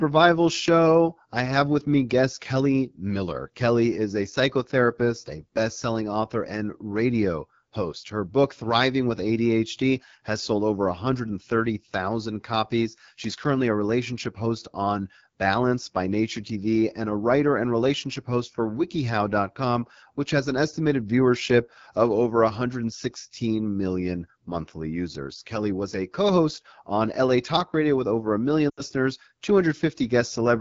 Revival Show, I have with me guest Kelli Miller. Kelli is a psychotherapist, a best selling author, and radio host. Her book, Thriving with ADHD, has sold over 130,000 copies. She's currently a relationship host on Balance by Nature TV, and a writer and relationship host for WikiHow.com, which has an estimated viewership of over 116 million monthly users. Kelli was a co-host on LA Talk Radio with over a million listeners, 250 guest celebrities